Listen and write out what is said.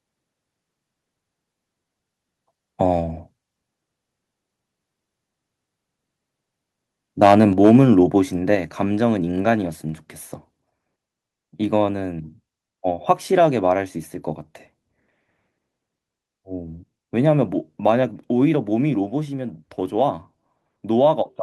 어, 나는 몸은 로봇인데 감정은 인간이었으면 좋겠어. 이거는 어, 확실하게 말할 수 있을 것 같아. 오. 왜냐하면 뭐, 만약 오히려 몸이 로봇이면 더 좋아. 노화가 없잖아.